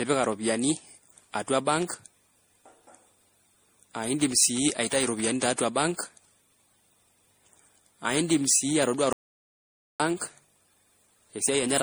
atipika ropiani atua bank, aaindim [aii] aitai iropiani tatua bank, aindim [aii] atoduaa  bank, esiai enye